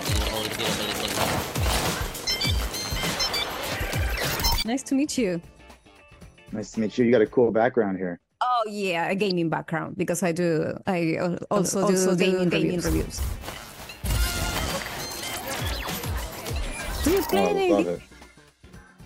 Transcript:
Nice to meet you. Nice to meet you. You got a cool background here. Oh, yeah, a gaming background because I do, I also do gaming reviews. Do you play oh, love